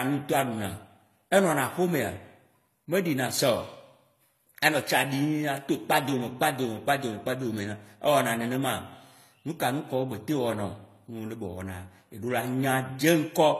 nu tɔa ɖuna? Enɔna axomea, meɖina sao? Anɔ tsa ɖim ato kpadome kpadomea, ewɔna nenema? Nuka nukawo be tem wɔnao? Nuyiwo ne be wɔna, eɖo la nya dze ŋkɔ.